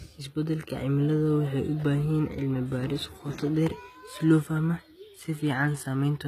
Isbedelka cimilada wuxuu u baahan yahay cilmi baaris qoto dheer si loo fahmo si fiican saameyntooda.